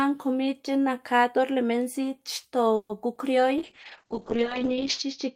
komid c̲h̲eꞌn nak kad or lëꞌ minn ziꞌd xto gu krioy, gu krioy nixc̲h̲a